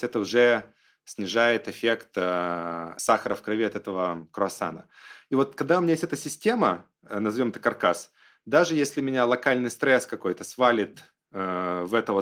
это уже снижает эффект э, сахара в крови от этого круассана. И вот когда у меня есть эта система, э, назовем это каркас, даже если меня локальный стресс какой-то свалит э, в это вот